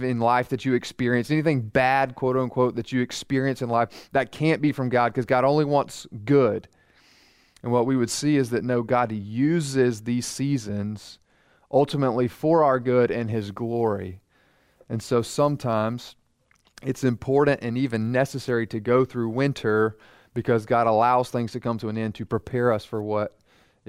in life that you experience, anything bad, quote unquote, that you experience in life, that can't be from God because God only wants good. And what we would see is that no, God uses these seasons ultimately for our good and His glory. And so sometimes it's important and even necessary to go through winter because God allows things to come to an end to prepare us for what